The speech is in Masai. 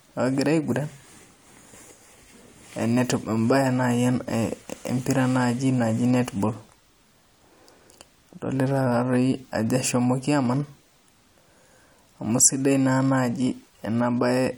ogira aiguran, ebae nai empira naji naji netball. Adolita tatoi ajo eshomoki aman, amu sidai naa naji enabae